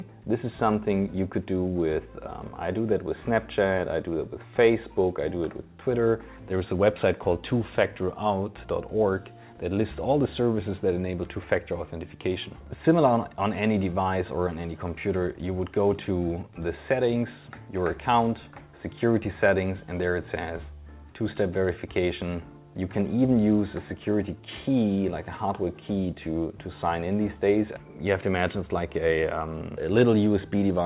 This is something you could do with, um, I do that with Snapchat, I do that with Facebook, I do it with Twitter. There is a website called twofactorauth.org that lists all the services that enable two-factor authentication. Similar on, on, any device or on any computer, you would go to the settings, your account, security settings, and there it says two-step verification, you can even use a security key, like a hardware key to, to sign in these days. You have to imagine it's like a, um, a little USB